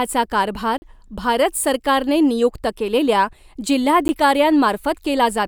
कारभार भारत सरकारने नियुक्त केलेल्या जिल्हाधिकाऱ्यांमार्फत केला